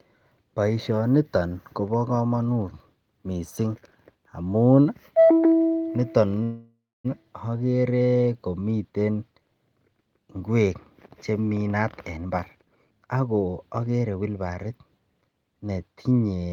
Boishoniton Kobo komonut missing amun niton nii okere komiten ngwek chemii inat en imbar ako okere wheelbarit netinye